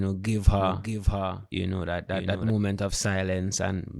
know give her you know that that, that moment of silence and